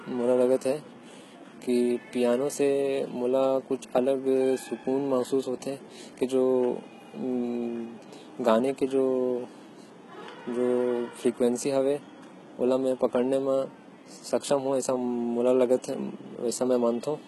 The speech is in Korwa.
मोला सुकून